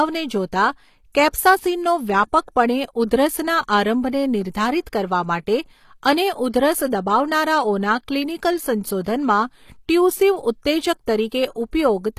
જોતાં, કેપ્સાસીનનો વ્યાપકપણે ઉધરસના આરંભને નિર્ધારિત કરવા માટે અને ઉધરસ દબાવનારાઓના ક્લિનિકલ સંશોધનમાં ટ્યુસિવ ઉત્તેજક તરીકે ઉપયોગ